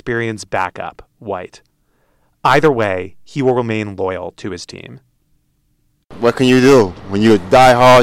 experienced backup, White. Either way, he will remain loyal to his team. What can you do when you're a die-hard